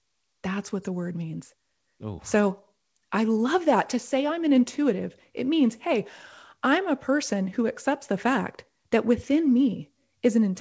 That's what the word means. Oh. So I love that to say I'm an intuitive. It means, hey, I'm a person who accepts the fact that within me is an